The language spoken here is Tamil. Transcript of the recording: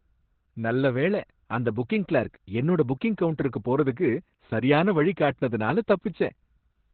நல்ல வேள! அந்த புக்கிங் கிளார்க் என்னோட புக்கிங் கவுண்டருக்கு போறதுக்கு சரியான வழிய காட்டுனதால தப்பிச்சேன்.